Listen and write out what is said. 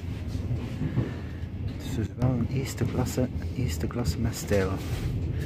Het is dus wel een eerste klasse, eerste klasse met stijl.